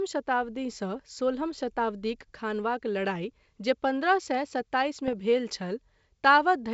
शताब्दीसँ सोलहम शताब्दीक खानवाक लड़ाई जे पन्द्रह सए सत्ताइस मे भेल छल, तावत